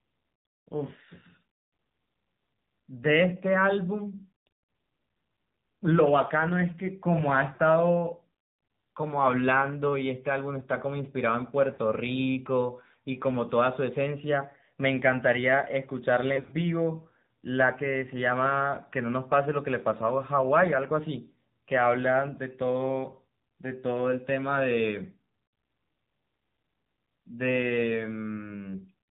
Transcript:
Uf. De este álbum, lo bacano es que como ha estado como hablando y este álbum está como inspirado en Puerto Rico y como toda su esencia. Me encantaría escucharle en vivo la que se llama Que no nos pase lo que le pasó a Hawái, algo así, que habla de todo, de todo el tema de, de, mm,